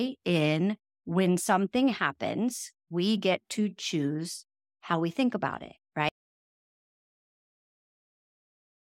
in when something happens, we get to choose how we think about it, right?